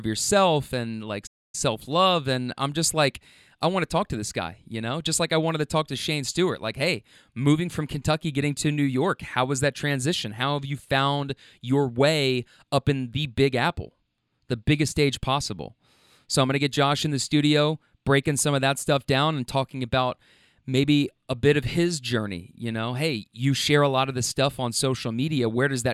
of yourself and like self love. And I'm just like, I want to talk to this guy, you know, just like I wanted to talk to Shane Stewart. Like, hey, moving from Kentucky, getting to New York, how was that transition? How have you found your way up in the Big Apple, the biggest stage possible? So I'm going to get Josh in the studio, breaking some of that stuff down and talking about maybe a bit of his journey. You know, hey, you share a lot of this stuff on social media. Where does that